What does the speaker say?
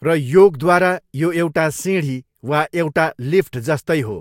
र योगद्वारा यो एउटा सिँढी वा एउटा लिफ्टजस्तै हो।